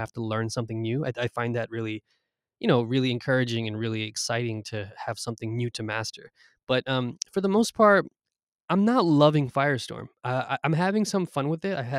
have to learn something new. I, I, find that really, you know, really encouraging and really exciting to have something new to master. But um, for the most part, I'm not loving Firestorm. Uh, I, am having some fun with it. I have,